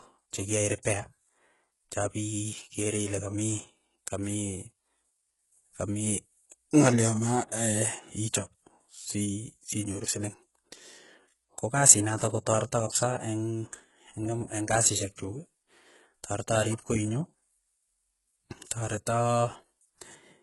chekiae ripea, chapi kere ile kamii kamii kamii ng'olyo ma aa ichop si sinyoru siling, kokasinotok kotareto kapsa eng' eng' kasishek chuk tareto arip koinyuu, tareto